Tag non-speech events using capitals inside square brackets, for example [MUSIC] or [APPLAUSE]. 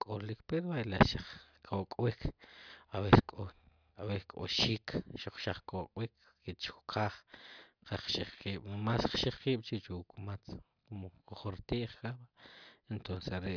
[NOISE] pero la' xaq kok'wik a veces k'o xik xaq kokwin xaq chukaj qa qxiqib' mas quejquib' chi' chu wu kmatz komo quj rti'j k'a entonces are'